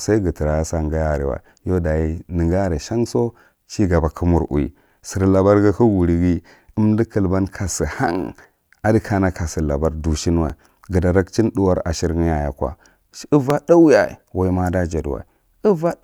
saigha tra a ko sangaya arewa, yai dach nega are shanso shaogaba ka mur uwi, sir labar ka ga a to wuri ghi unɗu klab kasi han, aɗi kuna ka sir labae ɗushimiwa ga ta rak chin ɗawar ashega yaye ako avo tha yaye waina aɗa jadiwa, iva